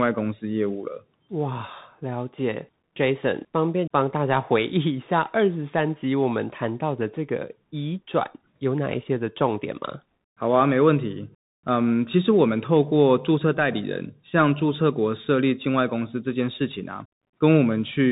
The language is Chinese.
外公司业务了。哇，了解，Jason，方便帮大家回忆一下二十三集我们谈到的这个移转有哪一些的重点吗？好啊，没问题。嗯，其实我们透过注册代理人向注册国设立境外公司这件事情啊，跟我们去